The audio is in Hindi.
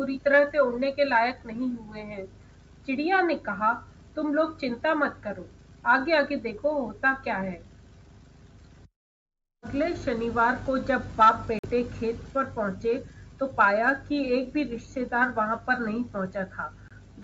पूरी तरह से उड़ने के लायक नहीं हुए हैं चिड़िया ने कहा तुम लोग चिंता मत करो आगे आगे देखो होता क्या है अगले शनिवार को जब बाप बेटे खेत पर पहुंचे तो पाया कि एक भी रिश्तेदार वहां पर नहीं पहुंचा था